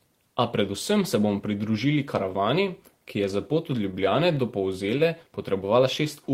A predvsem se bomo pridružili karavani, ki je za pot od Ljubljane do Polzele potrebovala šest